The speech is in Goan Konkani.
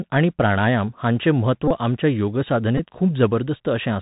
आनी प्राणायाम हांचें म्हत्व आमच्या योगसाधनेंत खूब जबरदस्त अशें आसा